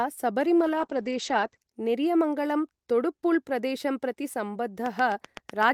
सबरीमला प्रदेशात् नेरियमङ्गलम् तोडुपुळ प्रदेशं प्रति सम्बद्धः